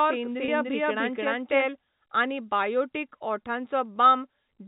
सेंद्रीय भिकणांचें तेल आनी बायोटीक ओठांचो बाम